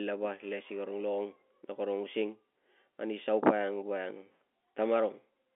lava le si karong longong na karong using ani saupai ang woiang tamarung